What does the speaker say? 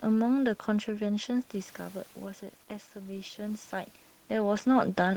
among the contraventions discovered was an excavation site that was not done